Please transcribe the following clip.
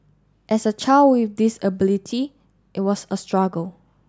as a child with disability it was a struggle